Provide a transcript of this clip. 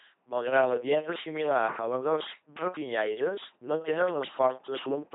Malgrat la dieta similar a la dels rapinyaires, no tenen les fortes urpes